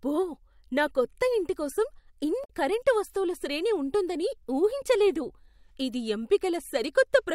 నా కొత్త ఇంటి కోసం ఇన్ని కరెంటు వస్తువుల శ్రేణి ఉంటుందని ఊహించలేదు. ఇది ఎంపికల సరికొత్త